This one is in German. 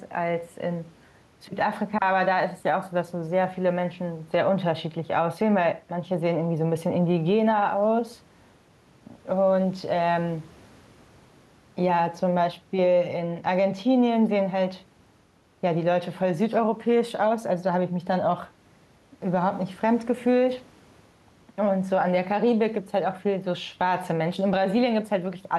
als in Südafrika, aber da ist es ja auch so, dass so sehr viele Menschen sehr unterschiedlich aussehen, weil manche sehen irgendwie so ein bisschen indigener aus. Und ähm, ja, zum Beispiel in Argentinien sehen halt ja die Leute voll südeuropäisch aus. Also da habe ich mich dann auch überhaupt nicht fremd gefühlt. Und so an der Karibik gibt es halt auch viel so schwarze Menschen. In Brasilien gibt es halt wirklich